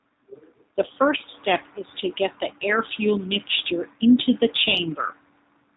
The first step is to get the air-fuel mixture into the chamber.